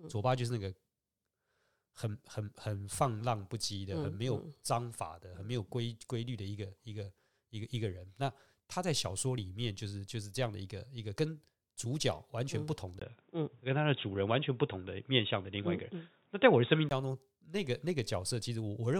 左巴就是那个很很很放浪不羁的、很没有章法的、很没有规规律的一个一个一个一个人。那他在小说里面就是就是这样的一个一个跟主角完全不同的，嗯，跟他的主人完全不同的面向的另外一个人。那在我的生命当中，那个那个角色，其实我我认